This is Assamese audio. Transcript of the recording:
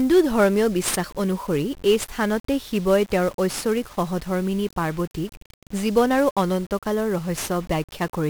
হিন্দু ধৰ্মীয় বিশ্বাস অনুসৰি, এই স্থানতে শিৱই তেওঁৰ ঐশ্বৰিক সহধৰ্মিনী পাৰ্বতীক জীৱন আৰু অনন্ত কালৰ ৰহস্য ব্যাখ্যা